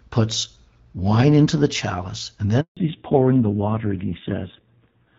puts wine into the chalice. And then he's pouring the water in, he says,